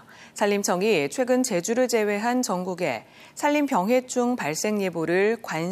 산림청이 최근 제주를 제외한 전국에 산림병해충 발생 예보를